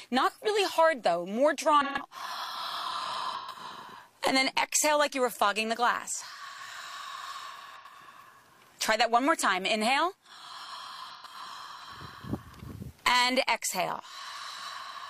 Not really hard though, more drawn out. And then exhale like you were fogging the glass. Try that one more time. Inhale. And exhale.